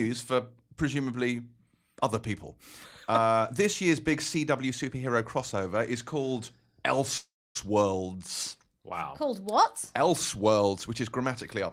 news for presumably other people. Uh, this year's big CW superhero crossover is called Elseworlds. Wow. Called what? Elseworlds, which is grammatically